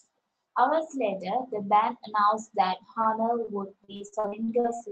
Hours later, the band announced that Harnell would be Solinger's